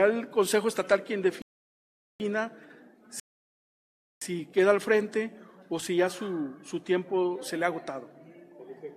el Consejo Estatal quien defina si queda al frente o si ya su, tiempo se le ha agotado.